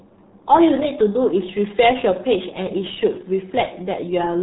all you need to do is refresh your page and it should reflect that you are